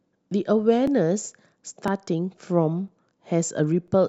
the awareness starting from has a ripple